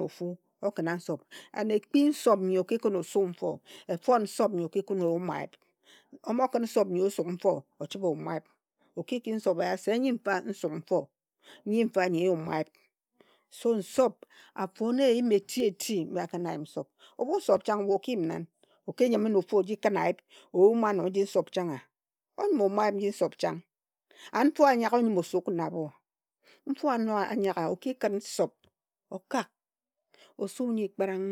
ofu e khina nsop. And ekpi nsop nyi oki khin osu nfo, efon nsop nyi oki khin oyume ayip. Omo khin nsop nyi osug mfo ochibhe oyuma ayip. Oki ki nsop eya se nyifa nsug nfo, nyifa, nyi nyuma ayip. So nsop a fon eyim eti eti mbi akhin a yim nsop. Obhu nsop chang use oki yim nan? O ki nyime na ofu oji khin ayip oyume ano nji nsop chang a? O nyim oyume a yip nji nsop chang. And mfo anyaga onyim osu na abho. Mfo anog anyaga o ki khin nsop okag, osu nyi